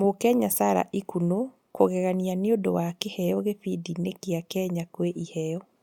Mũkenya Sarah Ikunu kũgegania nĩũndũ wa kĩheo gĩbindi-inĩ gĩa Kenya kwĩ iheo